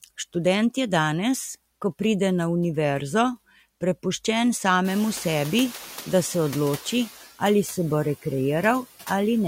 Študent je danes, ko pride na univerzo, prepuščen samemu sebi, da se odloči, ali se bo rekreiral ali